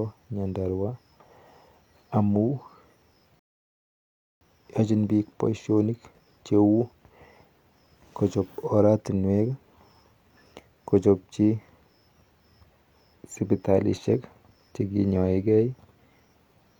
amun achiin piik paishonik koouu oratunweek